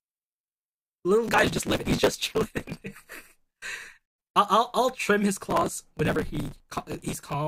little guy's just living. He's just chilling. I'll, I'll I'll trim his claws whenever he he's calm.